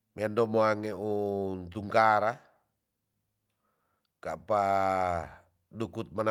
mendo muange um tungkara kapa dukut